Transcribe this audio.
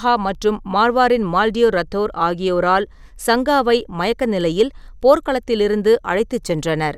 மற்றும் மார்வாரின் மால்டியோ ரத்தோர் ஆகியோரால் சங்காவை மயக்க நிலையில் போர்க்களத்திலிருந்து அழைத்துச் சென்றனர்.